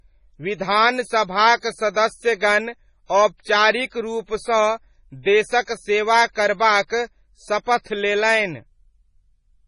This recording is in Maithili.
विधानसभाक सदस्यगण औपचारिक रूपसॅं देशक सेवा करबाक शपथ लेलनि।